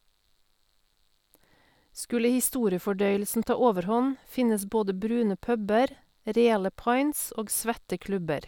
Skulle historiefordøyelsen ta overhånd , finnes både brune puber, reale pints og svette klubber.